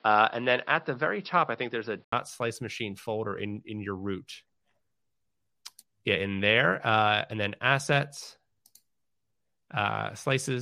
uh, and then at the very top i think there's a dot slice machine folder in in your root yeah in there uh, and then assets uh, slices